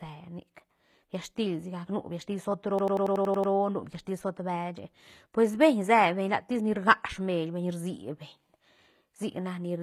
se nic biash til sigac nu biash til zoot roo nu biash til zoot beche pues beñ se beñ latis rgac smiel beñ rsi beñ sic nac ni